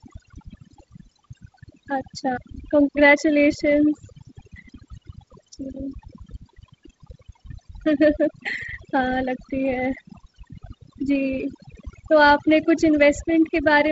अच्छा कंग्रेचुलेशंस जी हाँ लगती है जी तो आपने कुछ इन्वेस्टमेंट के बारे